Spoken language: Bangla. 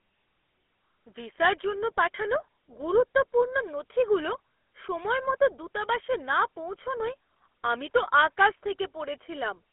ভিসার জন্য পাঠানো গুরুত্বপূর্ণ নথিগুলো সময়মতো দূতাবাসে না পৌঁছনোয় আমি তো আকাশ থেকে পড়েছিলাম।